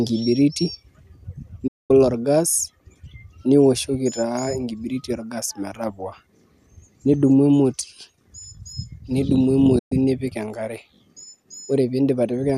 enkibiriti nibol orgas nioshoki taa enkibiriti orgas metapua, nidumu emoti nipik enkare ore pee indim atipika